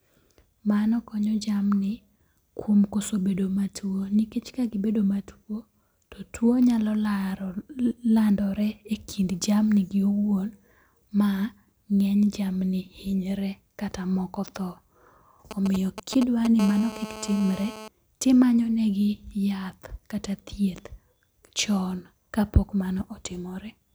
Mano konyo jamni kuom koso bedo matuo nikech ka gibedo matuo, to tuo nyalo landore e kind jamni gi owuon ma ng'eny jamni hinyre kata moko tho. Omiyo kidwani mano kik timre, timanyonegi yath kata thieth chon kapok mano otimore.